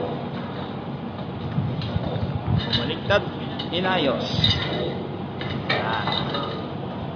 baliktad inayos yan